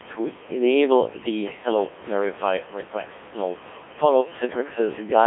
to enable the hello verify request. So follow Citrix's